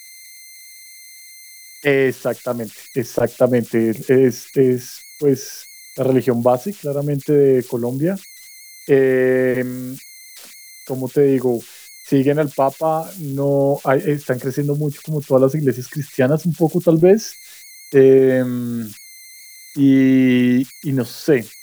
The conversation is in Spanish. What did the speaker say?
Exactamente, exactamente. Es, es pues la religión base, claramente, de Colombia. Em, ¿cómo te digo? Siguen al Papa, no hay- están creciendo mucho como todas las iglesias cristianas, un poco tal vez. Eh, Y, y no sé,